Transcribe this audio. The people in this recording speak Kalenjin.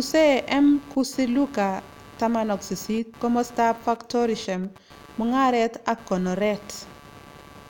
Mosee M. Kusiluka 18. Komostapp Factorishem, Mungareet ak konoreet